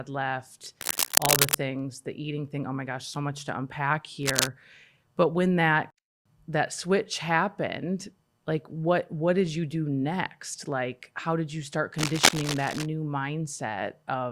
left, all the things, the eating thing. Oh my gosh, so much to unpack here. But when that that switch happened like what what did you do next like how did you start conditioning that new mindset of